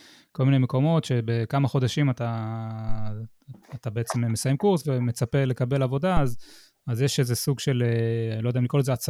כל מיני מקומות, שבכמה חודשים אתה, אתה בעצם מסיים קורס ומצפה לקבל עבודה, אז, אז יש איזה סוג של, אה, לא יודע אם לקרוא לזה